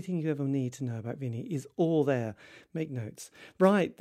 you ever need to know about Vinny is all there. Make notes. Right,